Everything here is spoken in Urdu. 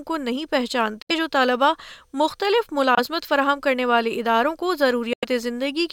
کو نہیں پہچانتے جو طالبہ مختلف ملازمت فراہم کرنے والے اداروں کو ضروریات زندگی